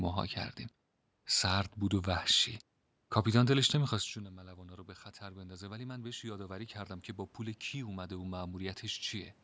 کردیم. سرد بود و وحشی. کاپیتان دلش نمیخواست جون ملوانا رو به خطر بندازه ولی من بهش یادآوری کردم که با پول کی اومده و مأموریتش چیه